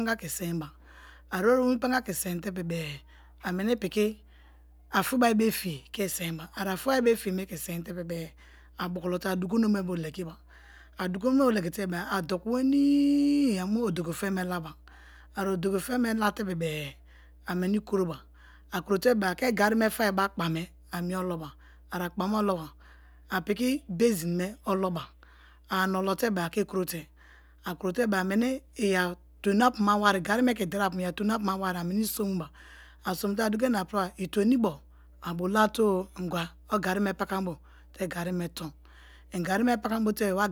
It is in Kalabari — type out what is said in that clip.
panga ke sein ba, a aru owin panga ke sein te bebe-e ameni piki fibare be fiye ke sein ba, a fiba ribe fiye be sein te bebe-e a buku lote a bukuno me bo legiba, a dukuno me bo legite-e a doku wenii a mu odogo fe me laba, a odogo fe me la te bebe-e ameni kuro ba a kuro te bebe-e a ke gari me fe be akpa me a mie oloba a akpame oloba a piki basin me oloba a ani olote-e a ke kuro te a kuro te a meni iya tuwoni apu ma wari gari me ke i derie apuna iya tuwoni apu ma wari a meni somu ba, a somute a dugo ina piriba i tuwoni bo a bo late ingwa o gari me paka mbo i gari me pakambote wa